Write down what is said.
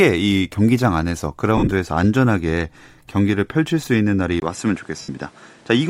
이 경기장 안에서 그라운드에서 안전하게 경기를 펼칠 수 있는 날이 왔으면 좋겠습니다. 자, 이건